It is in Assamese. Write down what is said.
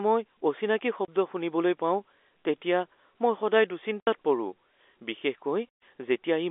মই অচিনাকি শব্দ শুনিবলৈ পাওঁ তেতিয়া মই সদায় দুশ্চিন্তাত পৰোঁ, বিশেষকৈ যেতিয়া ই